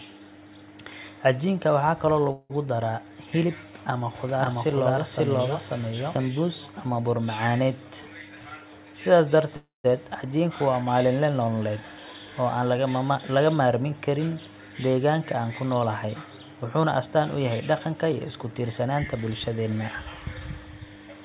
Cajiinka waxa kale oo lagu daraa hilib ama khudaar si loogu sameeyo sambuus ama bur-macaaneed. Sidaas darteed, cajiinku waa maalinle nololeed oo aan laga maarmi karin deegaanka aan ku noolahay, wuxuuna astaan u yahay dhaqanka iyo isku-tiirsanaanta bulshadeenna.